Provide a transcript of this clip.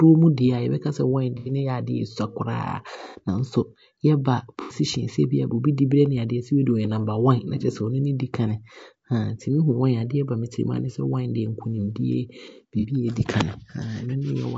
mu deɛ a, yɛbɛka 1 ne yɛ adeɛ a ɛsua koraa nso yɛba pisitions sɛ ebiaa obi diberɛ na adeɛ sɛ wei deɛ ɔyɛ number 1, ne kyerɛsɛ ɔno ne ɔdi kane, nti me hu 1 a, adeɛ a ɛba me tirim aa ne sɛ 1 deɛ ɛyɛ nkunimdie, biibi a ɛdi kane, ɛno ne ɛyɛ